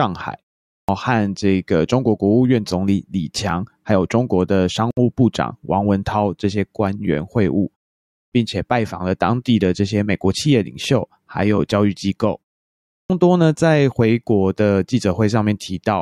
海。后和这个中国国务院总理李强，还有中国的商务部长王文涛这些官员会晤，并且拜访了当地的这些美国企业领袖，还有教育机构。雷蒙多呢，在回国的记者会上面提到，